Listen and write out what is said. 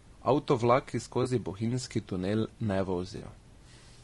Avtovlaki skozi bohinjski tunel ne vozijo.